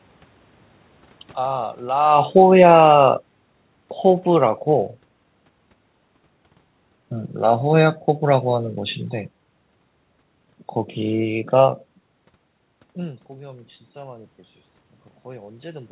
아, 라호야 코브라고, 음, 라호야코브라고 하는 곳인데 거기가 음, 거기 가면 진짜 많이 볼 수 있어. 그러니까 거의 언제든